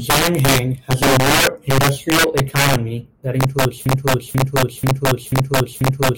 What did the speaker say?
Janghang has a more industrial economy that includes